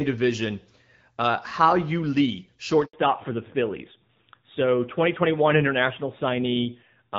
division, uh, Hao-Yu Lee, shortstop for the Phillies. So 2021 international signee.